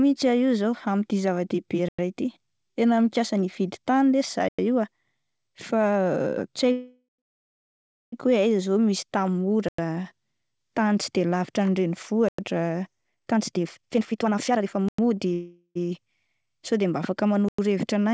mintsy aho io zaho, amin'ity zava-dehibe ray ity, tena mikasa ny hividy tany lesy zah io ah fa tsy haiko hoe aiza zao no misy tany mora ah, tany tsy de lavitra ny renivohitra ah, tany tsy de feno fitohanan'ny fiara rehefa mody, sody afaka manoro hevitra anah